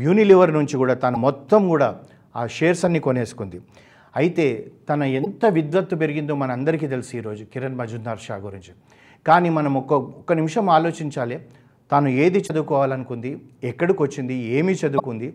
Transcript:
Unilever నుంచి కూడా తను మొత్తం కూడా ఆ షేర్స్ అన్నీ కొనేసుకుంది అయితే తన ఎంత విద్వత్తు పెరిగిందో మన అందరికీ తెలుసు ఈరోజు కిరణ్ మజుందార్ షా గురించి కానీ మనం ఒక్క ఒక్క నిమిషం ఆలోచించాలి తాను ఏది చదువుకోవాలనుకుంది ఎక్కడికి వచ్చింది ఏమి చదువుకుంది